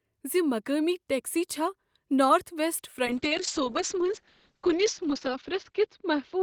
ز مقٲمی ٹیکسی چھا نارتھ ویسٹ فرنٹیئر صوبس منز کُنس مسافِرس کِژھ محفوظ